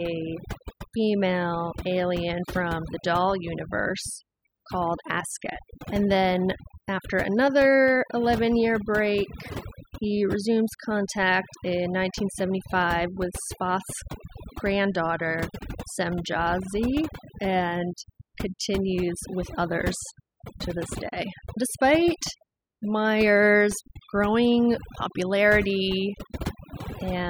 a female alien from the DAL universe called Asket. And then after another 11 year break, he resumes contact in 1975 with Sfath's granddaughter, Semjase, and continues with others to this day. Despite Meier's growing popularity, and